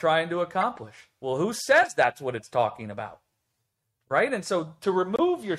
trying to accomplish. Well, who says that's what it's talking about? Right? And so to remove